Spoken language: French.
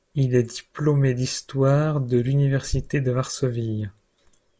Il est diplômé d'Histoire de l'université de Varsovie.